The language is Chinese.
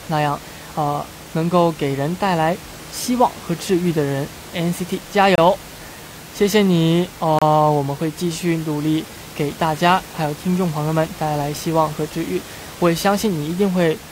那样，呃，能够给人带来希望和治愈的人。NCT 加油！谢谢你，哦，我们会继续努力，给大家还有听众朋友们带来希望和治愈。我也相信你一定会